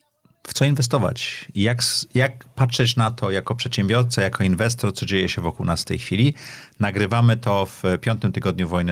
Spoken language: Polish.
w co inwestować jak, jak patrzeć na to jako przedsiębiorca, jako inwestor, co dzieje się wokół nas w tej chwili, Nagrywamy to w piątym tygodniu wojny